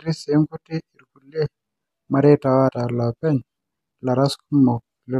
ketii si nkuti irkulie mareita oota loopeny laras kumok le